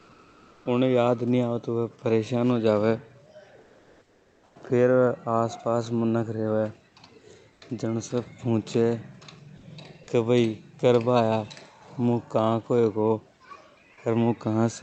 फेर वे आस पास मानक रेवे जन से पुछे। करे भाया मु का को हेगो अर मु का